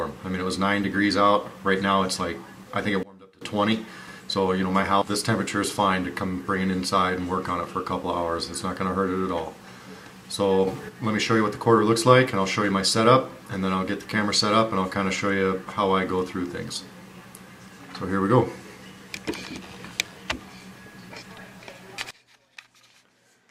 I mean, it was 9 degrees out. Right now it's like, I think it warmed up to 20. So, you know, my house This temperature is fine to come bring it inside and work on it for a couple hours. It's not going to hurt it at all. So let me show you what the quarter looks like and I'll show you my setup and then I'll get the camera set up and I'll kind of show you how I go through things. So here we go.